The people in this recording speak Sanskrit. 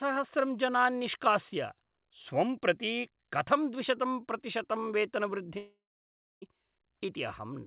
दशसहस्रं जनान् निष्कास्य, स्वं प्रति कथं द्विशतं प्रतिशतं वेतनवृद्धिं इति अहं